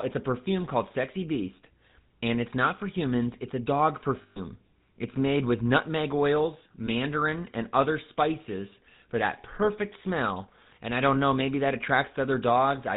It's a perfume called Sexy Beast, and it's not for humans. It's a dog perfume. It's made with nutmeg oils, mandarin, and other spices for that perfect smell. And I don't know, maybe that attracts the other dogs. I,